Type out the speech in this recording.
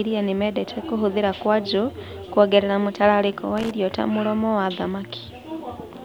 iria nĩ mendete kũhũthĩra kwuaju kwongerera mũtararĩko wa irio ta mũromo wa thamaki.